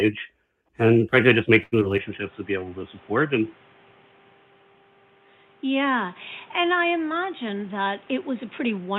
age. And frankly, just making the relationships to be able to support and yeah. And I imagine that it was a pretty wonderful